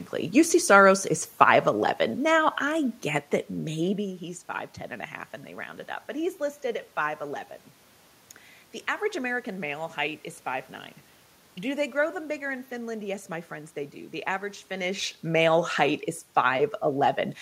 frankly? Juuse Saros is 5'11. Now, I get that maybe he's 5'10 and a half and they rounded up, but he's listed at 5'11. The average American male height is 5'9. Do they grow them bigger in Finland? Yes, my friends, they do. The average Finnish male height is 5'11.